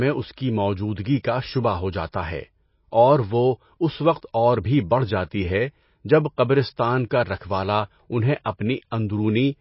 میں اسکی موجودگی کا شبہ ہو جاتا ہے اور وہ اس وقت اور بھی بڑھ جاتی ہے جب قبرستان کا رکھوالا انہیں اپنی اندرونی